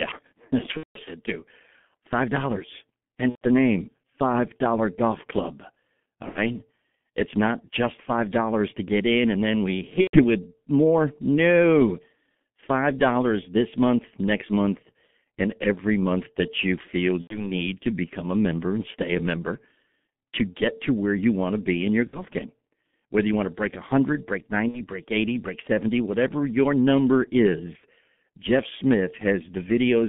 Yeah, that's what I said too. $5, hence the name $5 Golf Club. All right? It's not just $5 to get in and then we hit with more. No. $5 this month, next month, and every month that you feel need to become a member and stay a member to get to where you want to be in your golf game. Whether you want to break 100, break 90, break 80, break 70, whatever your number is, Jeff Smith has the videos